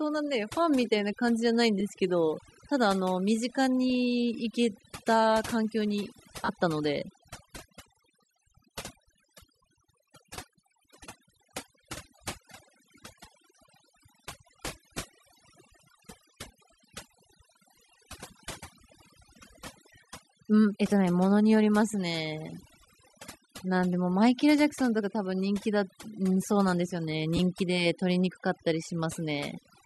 そんなね、ファンみたいな感じじゃないんですけど、ただあの、身近に行けた環境にあったので、うん、えっとね、ものによりますね。なんでもマイケル・ジャクソンとか多分人気だ、うんそうなんですよね。人気で取りにくかったりしますね。